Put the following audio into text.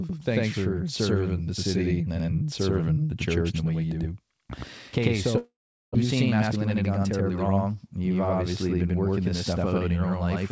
thanks for serving the city and serving the church in the way you do. Okay, so you've seen masculinity gone terribly wrong. You've obviously been working this stuff out in your own life for